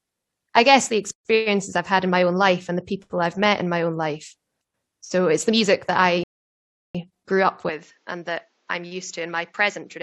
I guess, the experiences I've had in my own life and the people I've met in my own life. So it's the music that I grew up with and that I'm used to in my present